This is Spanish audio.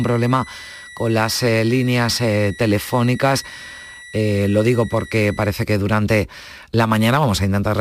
problema con las eh, líneas eh, telefónicas. lo digo porque parece que durante la mañana vamos a intentar